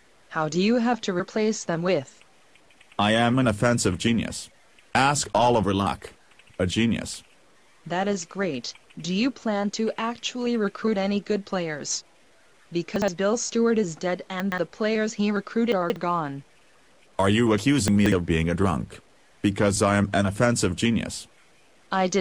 How do you have to replace them with? I am an offensive genius. Ask Oliver Luck. A genius. That is great. Do you plan to actually recruit any good players? Because Bill Stewart is dead and the players he recruited are gone. Are you accusing me of being a drunk? Because I am an offensive genius. I did